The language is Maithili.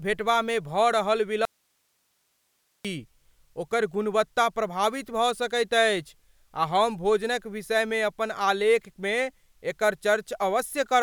भेटबामे भऽ रहल विलम्बसँ ओकर गुणवत्ता प्रभावित भऽ सकैत अछि आ हम भोजनक विषयमे अपन आलेख मे एकर चर्च अवश्य